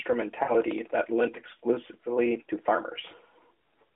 instrumentality that lent exclusively to farmers.